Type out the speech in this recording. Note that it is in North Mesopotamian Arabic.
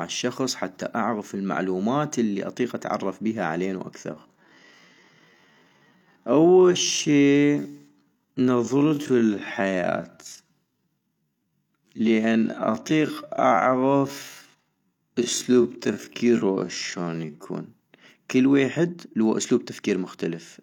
عالشخص حتى اعغف المعلومات الي اطيق اتعرف بيها علينو اكثغ - اول شي نظرتو للحياة ، لان اطيق اعغف اسلوب تفكيرو اشون يكون كل ويحد لوا اسلوب تفكير مختلف